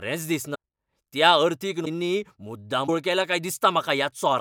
खरेंच दिसना! त्या अर्थीक नोंदींनी मुद्दामूच घोळ केला काय दिसता म्हाका ह्या